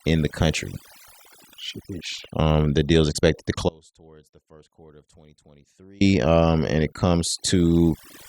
in the country. Sheesh. Um, the deal is expected to close um, and it comes to